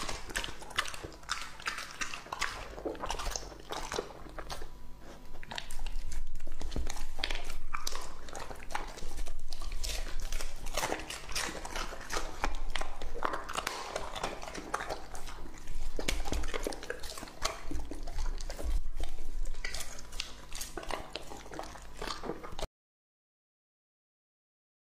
Thank you.